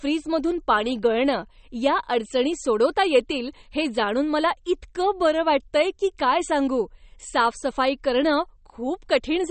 फ्रीजमधून पाणी गळणं या अडचणी सोडवता येतील हे जाणून मला इतकं बरं वाटतंय की काय सांगू! साफसफाई करणं खूप कठीण